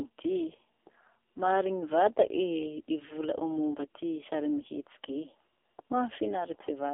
ty: marigny vatae i volao momba sarimihetsiky e, mahafinaritse